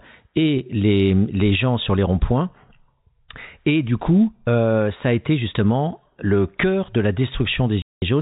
et les, les gens sur les ronds-points. Et du coup, ça a été justement le cœur de la destruction des jaunes,